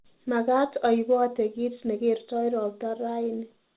Magaat aiipotee kiit negertoi ropta raini